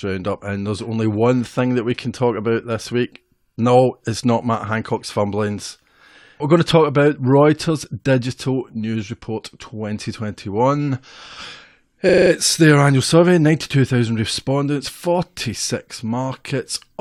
roundup, and there's only one thing that we can talk about this week, no, it's not Matt Hancock's fumblings. We're going to talk about Reuters Digital News Report 2021. It's their annual survey, 92,000 respondents, 46 markets,